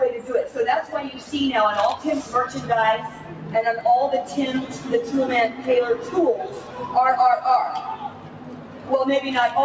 way to do it. So that's why you see now on all Tim's merchandise and on all the Tim's, the Toolman Taylor tools, RRR. Well, maybe not all